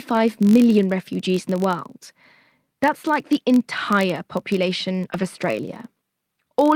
million refugees in the world. That's like the entire population of Australia. All